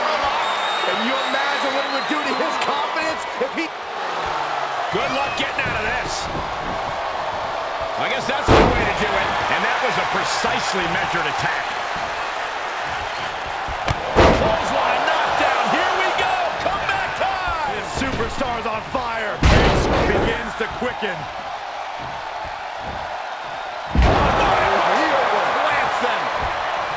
precisely measured attack. knockdown. Here we go. Comeback time. superstar's on fire. Pace begins to quicken.